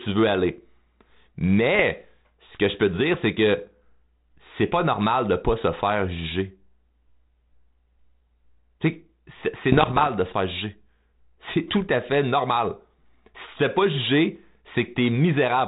tu veux aller. Mais ce que je peux te dire, c'est que c'est pas normal de pas se faire juger. Tu sais, C'est normal de se faire juger. C'est tout à fait normal. Si tu te fais pas juger, c'est que tu es misérable.